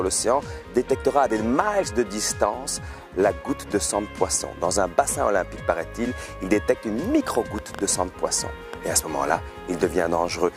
l'océan détectera à des miles de distance la goutte de sang de poisson. Dans un bassin olympique, paraît-il, il détecte une micro-goutte de sang de poisson. Et à ce moment-là, il devient dangereux.